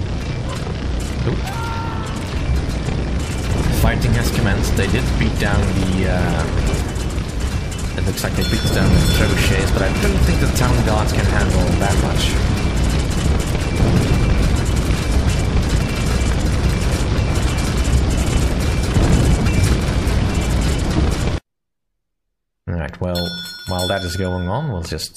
Fighting has commenced. They did beat down the... Uh, it looks like they beat down the trebuchets, but I don't think the town guards can handle that much. Alright, well, while that is going on, we'll just